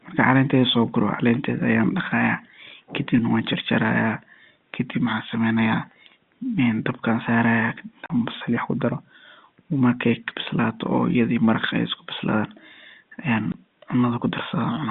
marka calenteda so guuro, calenteeda ayaan daqaya, kadib naa waan jaarjaraya, ee kadib maxa samenaya dabka an saaraya, basaal iyo waax an kudaaro markey bislato, iyaada iyo maraqeda bisladan yaan cunadha kudharsada wa cuuna.